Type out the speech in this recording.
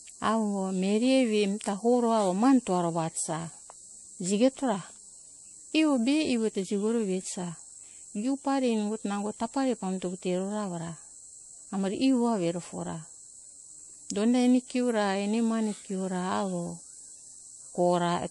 avo mire evi ami ta horo avo mane to aro vatija jigeto ra ivo be ivo jigoro vetija givu pari nungo ta nango ta pambuto ero ra avo ra amore ivo avo fo ra donda eni kio ra eni mane kio ra avo ora eto